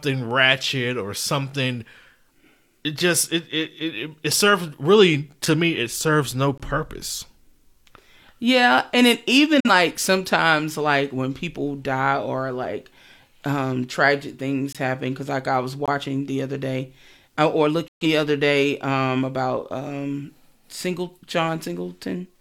ratchet or something? It just it it, it it serves really to me. It serves no purpose. Yeah, and it even like sometimes like when people die or like um tragic things happen because like I was watching the other day uh, or looking the other day um about um single John Singleton.